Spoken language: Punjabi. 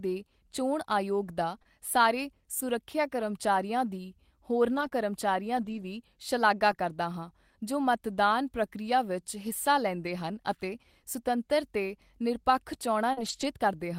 ਦੇ ਚੋਣ ਆਯੋਗ ਦਾ, ਸਾਰੇ ਸੁਰੱਖਿਆ ਕਰਮਚਾਰੀਆਂ ਦੀ, ਹੋਰਨਾਂ ਕਰਮਚਾਰੀਆਂ ਦੀ ਵੀ ਸ਼ਲਾਘਾ ਕਰਦਾ ਹਾਂ ਜੋ ਮਤਦਾਨ ਪ੍ਰਕਿਰਿਆ ਵਿੱਚ ਹਿੱਸਾ ਲੈਂਦੇ ਹਨ ਅਤੇ ਸੁਤੰਤਰ ਤੇ ਨਿਰਪੱਖ ਚੋਣਾਂ ਨਿਸ਼ਚਿਤ ਕਰਦੇ